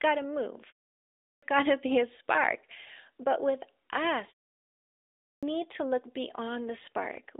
got to move so got to be a spark. But with us, need to look beyond the spark.